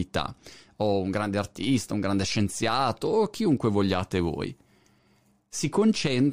O un grande artista, un grande scienziato, o chiunque vogliate voi. Si concentrano